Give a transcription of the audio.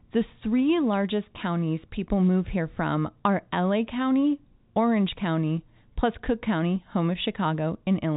The three largest counties people move here from are LA County, Orange County, plus Cook County, home of Chicago, in